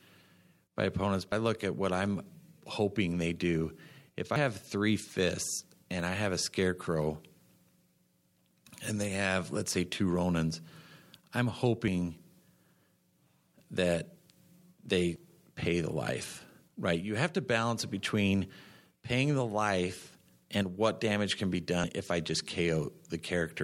by opponents, but I look at what I'm hoping they do if I have three fists and I have a scarecrow and they have, let's say, two Ronins, I'm hoping that they pay the life, right? You have to balance it between paying the life and what damage can be done if I just KO the character.